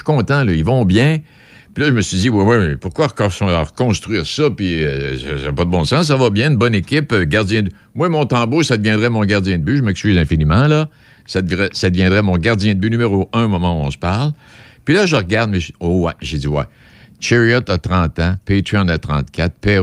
suis content, là, ils vont bien. Puis là, je me suis dit, ouais, ouais, mais pourquoi reconstruire ça? Puis euh, ça n'a pas de bon sens, ça va bien, une bonne équipe, euh, gardien de. Moi, mon tambour, ça deviendrait mon gardien de but, je m'excuse infiniment, là. Ça, deviendrait mon gardien de but numéro un au moment où on se parle. Puis là, je regarde, mais je... oh, ouais, j'ai dit, ouais. Chariot a 30 ans, Patreon a 34, Perrault,